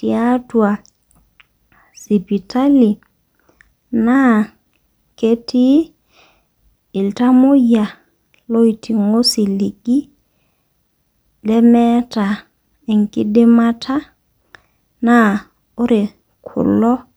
tiatua sipitali naa ketii iltamoyia loiting'o osiligi lemeetaa enkidimata naa ore kulo